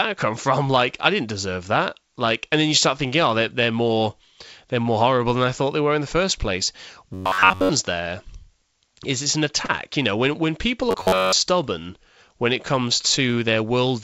that come from like i didn't deserve that like and then you start thinking oh they're, they're more they're more horrible than i thought they were in the first place what happens there is it's an attack you know when, when people are quite stubborn when it comes to their